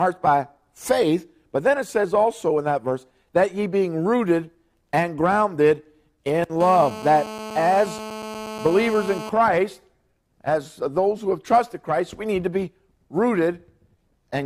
hearts by faith, but then it says also in that verse, that ye being rooted and grounded in love, that as believers in Christ, as those who have trusted Christ, we need to be rooted, and